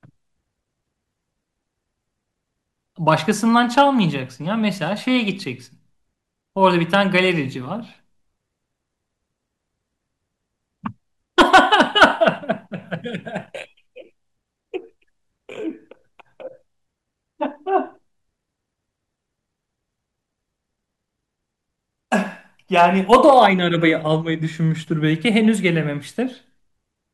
Başkasından çalmayacaksın ya. Mesela şeye gideceksin. Orada bir tane galerici var. Yani o da aynı arabayı almayı düşünmüştür belki. Henüz gelememiştir.